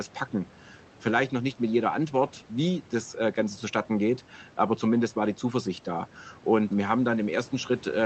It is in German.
das packen vielleicht noch nicht mit jeder Antwort, wie das äh, Ganze zustatten geht, aber zumindest war die Zuversicht da. Und wir haben dann im ersten Schritt äh,